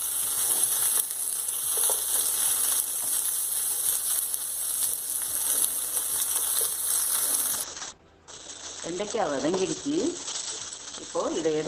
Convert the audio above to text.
வெண்டைக்காய் வதங்கிடுச்சு இப்போது இதை